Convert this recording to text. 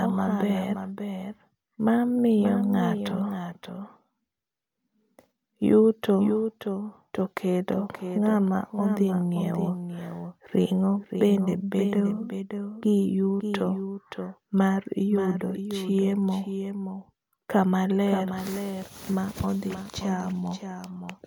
ohala maber mamiyo ngáto yuto, to kendo ngáma odhi nyiewo ringo bende bedo gi yuto mar yudo chiemo kama ler ma odhi chamo